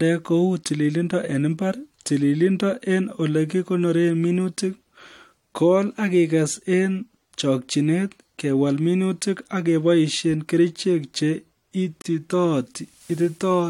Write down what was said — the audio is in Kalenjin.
kou tililindo eng imbar, tililindo eng olekikonore minutik ,kol akikes eng chokchinet, kewal minutik ak keboisie kerichek che ititootin